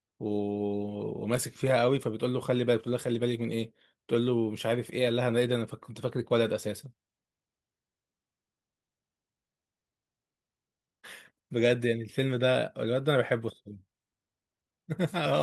و... وماسك فيها قوي فبتقول له خلي بالك بتقول له خلي بالك من ايه بتقول له مش عارف ايه قال لها انا ايه ده انا فك- كنت فاكرك ولد اساسا بجد يعني الفيلم ده الواد ده انا بحبه الصراحة.